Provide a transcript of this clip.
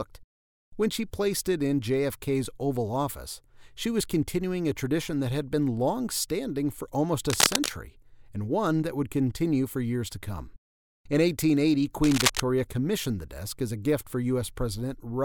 When she placed it in JFK's Oval Office, she was continuing a tradition that had been long standing for almost a century, and one that would continue for years to come. In 1880, Queen Victoria commissioned the desk as a gift for U.S. President